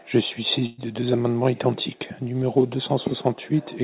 Je suis saisi de deux amendements identiques, numéros deux cent soixante-huit et quatre